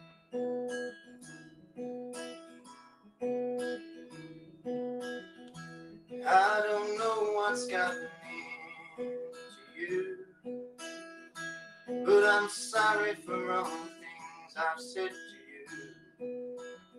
I don't know what's gotten into you But I'm sorry for all the things I've said to you